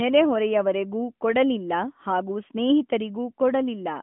ನೆರೆ-ಹೊರೆಯವರೆಗೂ ಕೊಡಲಿಲ್ಲ ಹಾಗೂ ಸ್ನೇಹಿತರಿಗೂ ಕೊಡಲಿಲ್ಲ.